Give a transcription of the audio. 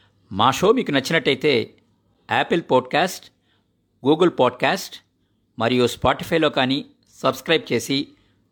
మా షో మీకు నచ్చినట్టయితే యాపిల్ పాడ్కాస్ట్ గూగుల్ పాడ్కాస్ట్ మరియు స్పాటిఫైలో కానీ సబ్స్క్రైబ్ చేసి